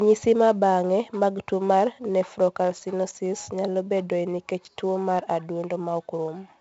Ranyisi ma bang'e mag tuwo mar nephrocalcinosis nyalo bedoe nikech tuwo mar adundo ma ok rum.